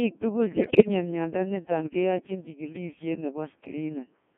Biik tugul chetinye mnyondo niton keyachin chigilisiet nebo screening